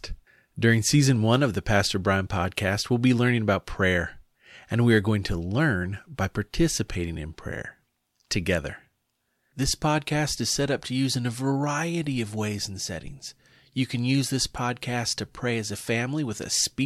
During season one of the Pastor Brian Podcast, we'll be learning about prayer, and we are going to learn by participating in prayer together. This podcast is set up to use in a variety of ways and settings. You can use this podcast to pray as a family with a speaker